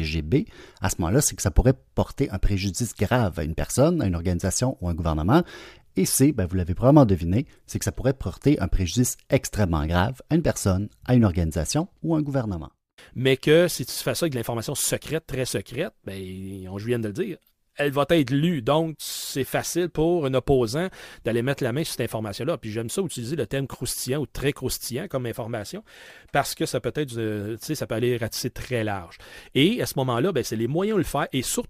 B, à ce moment-là, c'est que ça pourrait porter un préjudice grave à une personne, à une organisation ou un gouvernement. Et C, ben, vous l'avez probablement deviné, c'est que ça pourrait porter un préjudice extrêmement grave à une personne, à une organisation ou un gouvernement. Mais que si tu fais ça avec de l'information secrète, très secrète, ben, on vient de le dire, elle va être lue. Donc, c'est facile pour un opposant d'aller mettre la main sur cette information-là. Puis j'aime ça utiliser le terme croustillant ou très croustillant comme information parce que ça peut être, euh, tu sais, ça peut aller ratisser très large. Et à ce moment-là, ben, c'est les moyens de le faire et surtout,